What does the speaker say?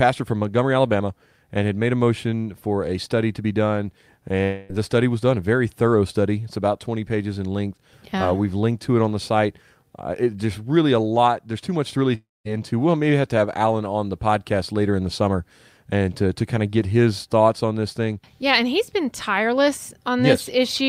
pastor from Montgomery, Alabama and had made a motion for a study to be done. And the study was done, a very thorough study. It's about 20 pages in length. Yeah. Uh, we've linked to it on the site. Uh, it, there's really a lot. There's too much really into. We'll maybe have to have Alan on the podcast later in the summer and to, to kind of get his thoughts on this thing. Yeah, and he's been tireless on this issue.